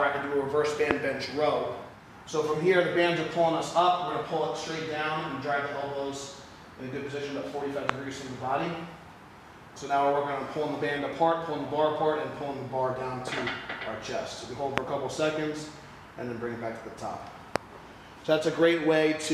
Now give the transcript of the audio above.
rack and do a reverse band bench row. So from here, the bands are pulling us up. We're gonna pull it straight down and drive the elbows in a good position, about 45 degrees from the body. So now we're working on pulling the band apart, pulling the bar apart, and pulling the bar down to our chest. So we hold for a couple seconds and then bring it back to the top. So that's a great way